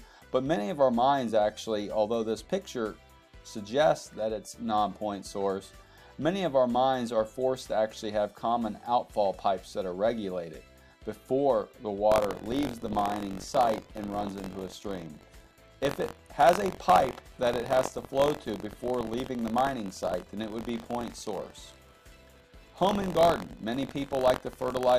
but many of our mines actually, although this picture suggests that it's non-point source, many of our mines are forced to actually have common outfall pipes that are regulated before the water leaves the mining site and runs into a stream. If it has a pipe that it has to flow to before leaving the mining site, then it would be point source. Home and garden. Many people like to fertilize